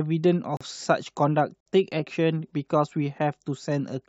evident of such conduct take action because we have to send a